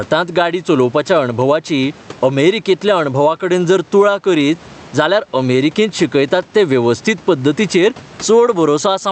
भारतांत गाडी चलोवपाच्या अणभवाची अमेरिकेंतल्या अणभवाकडेन जर तुळा करीत जाल्यार अमेरिकेंत शिकयतात ते वेवस्थीत पद्दतीचेर चड भरवंसो आसा